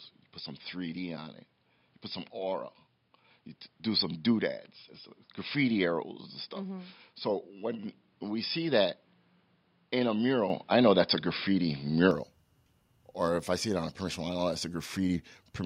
You put some 3D on it. You put some aura. You do some doodads, graffiti arrows and stuff. Mm-hmm. So when we see that in a mural, I know that's a graffiti mural. Or if I see it on a permission wall, I know that's a graffiti